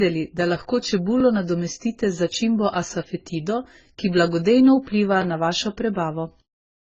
vedeli, da lahko čebulo nadomestite z začimbo asafetido, ki blagodejno vpliva na vašo prebavo?